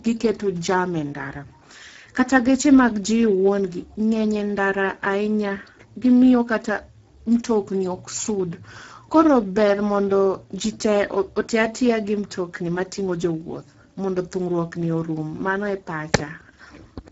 gi keto jam e ndara, kata geche mag ji wuon gi ng'eny e ndara ahinya gimiyo kata mitokni ok sud, koro ber mondo ji te oti atiya gi mtokni mating'o jowuoth mondo thung'ruok ni orum, mano e pacha